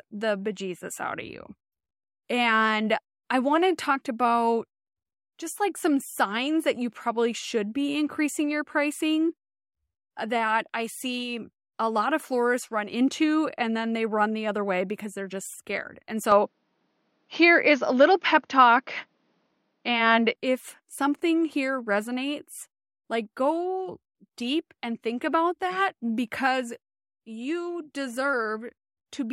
the bejesus out of you. And I want to talk about just like some signs that you probably should be increasing your pricing that I see a lot of florists run into and then they run the other way because they're just scared. And so here is a little pep talk. And if something here resonates, like, go deep and think about that because you deserve to